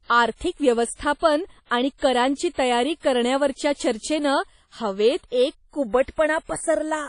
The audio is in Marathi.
आर्थिक व्यवस्थापन आणि करांची तयारी करण्यावरच्या चर्चेनं हवेत एक कुबटपणा पसरला.